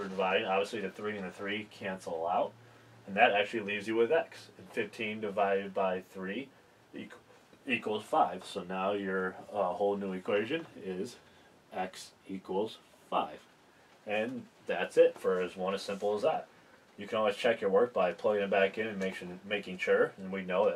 we're dividing, obviously the 3 and the 3 cancel out, and that actually leaves you with x. And 15 divided by 3 equals 5, so now your uh, whole new equation is x equals 5. And that's it for as one as simple as that. You can always check your work by plugging it back in and making making sure, and we know that